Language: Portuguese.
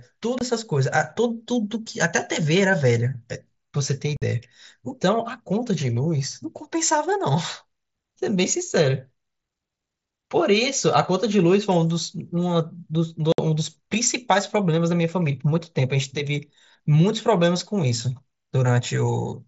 Todas essas coisas. A, todo, tudo que, até a TV era velha. é, pra você ter ideia. Então, a conta de luz não compensava, não. Sendo bem sincero. Por isso, a conta de luz foi um dos, uma dos- do- um dos principais problemas da minha família por muito tempo. A gente teve muitos problemas com isso durante o,